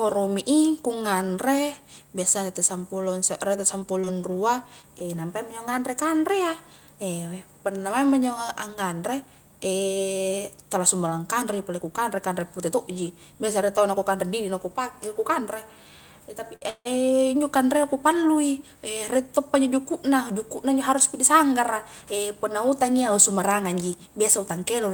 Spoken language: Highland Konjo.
lohoro mi i ku nganre biasa tette sampulong sekre, tette sampulong rua, nampai ma injo nganre kanre iya punna maing ma injo angnganre tala sumbarang kanre pole ku kanre, kanre pute tokji, biasa riek tau nakua kanre didi na ku pa-na ku kanre, tapi injo kanrea ku pallu i, riek tokpa injo juku' na, juku'na injo haruspi di sanggara, punna utang iya sumabrangang ji i, biasa utang keloro